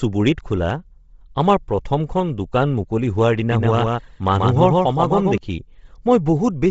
চুবুৰীত খোলা আমাৰ প্ৰথমখন দোকান মুকলি হোৱাৰ দিনা হোৱা মানুহৰ সমাগম দেখি মই বহুত